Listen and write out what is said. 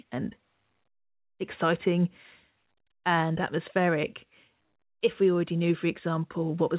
and exciting and atmospheric if we already knew, for example, what was